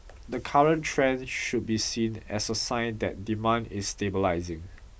the current trend should be seen as a sign that demand is stabilising